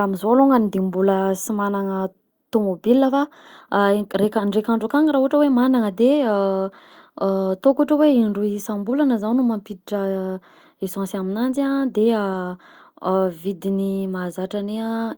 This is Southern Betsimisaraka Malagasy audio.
amzao longany de mbola sy magnagna tômôbila a fa ah r- ndraika andro ankagny ohatra hoe magnagna de ataoko ohatra hoe indroy isam-bolana zaho mampiditra esansy amignanjy a de vidiny mahazatra agnay a